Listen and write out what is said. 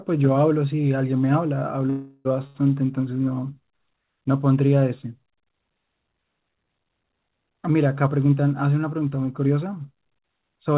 pues yo hablo si alguien me habla, hablo bastante, entonces no, no pondría ese. Ah, Mira, acá preguntan, hace una pregunta muy curiosa sobre